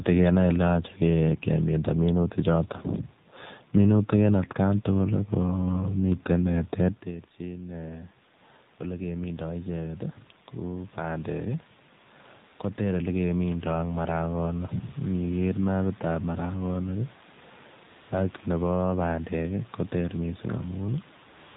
kenai kele yachei kemin minutichotok. Minutik en atkantugul ko terterchin ole kemindoi icheket. Kou bandek, koter ole kemindoi ak marakonik. Niker mapitab marakonik ak nebo bandek koter mising amun